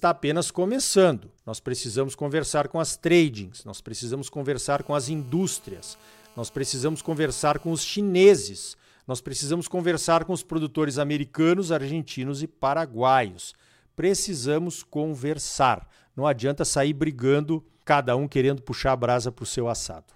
apenas começando. Nós precisamos conversar com as tradings, nós precisamos conversar com as indústrias, nós precisamos conversar com os chineses, nós precisamos conversar com os produtores americanos, argentinos e paraguaios. Precisamos conversar. Não adianta sair brigando, cada um querendo puxar a brasa para o seu assado.